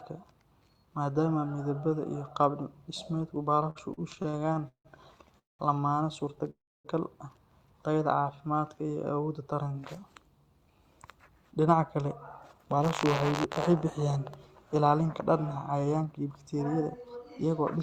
maadaama midabada iyo qaab dhismeedka baalashu u sheegaan lammaane suurtagal ah tayada caafimaadka iyo awoodda taranka. Dhinaca kale, balashu waxay bixiyaan ilaalin ka dhan ah cayayaanka iyo bakteeriyada iyagoo